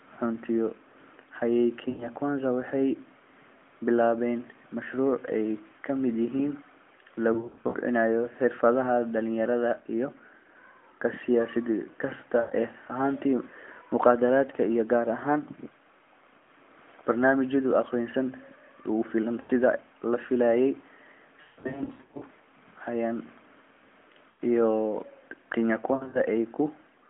gaarsiiyo kobac dhaqaale oo baahsan. Intii ay xukunka hayeen, Kenya Kwanza waxay bilaabeen mashruucyo ay ka mid yihiin kordhinta wax-soo-saarka beeraha, barnaamijyo lagu kobcinayo xirfadaha dhalinyarada iyo ka shaqaynta la-dagaalanka musuqmaasuqa. Si kastaba ha ahaatee, mucaaradka iyo qaar ka mid ah shacabka ayaa dhaleeceeyay in barnaamijyadu aysan u fulin sida la filayay, iyadoo sicir-bararka iyo shaqo la’aanta ay wali saameyn ku hayaan nolosha dadka. Waxaa weli socda dowladda Kenya Kwanza ay ku